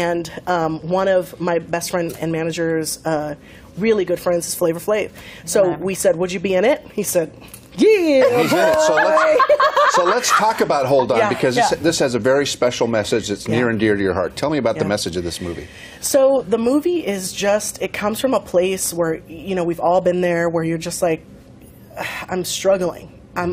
And um, one of my best friend and managers, uh, really good friends, is Flavor Flav. So we said, "Would you be in it?" He said. Yeah, He's in it. So let's, so let's talk about Hold On yeah, because yeah. this has a very special message that's yeah. near and dear to your heart. Tell me about the message of this movie. So the movie is just, it comes from a place where, you know, we've all been there where you're just like, I'm struggling I'm,